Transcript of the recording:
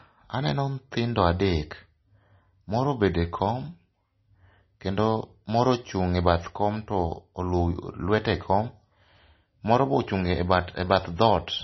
aneno nyithindo adek. Moro obedo ekom, kendo moro ochung' ebath kom to oluowo lwete ekom moro be ochung' e bath dhoot